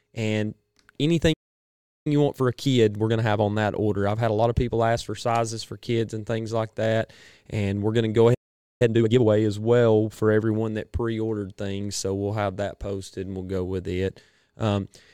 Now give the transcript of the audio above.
And anything you want for a kid, we're going to have on that order. I've had a lot of people ask for sizes for kids and things like that, and we're going to go ahead and do a giveaway as well for everyone that pre-ordered things. So we'll have that posted and we'll go with it. Um,